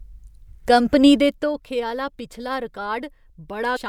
company दे धोखे आह्‌ला पिछला रिकार्ड बड़ा परेशान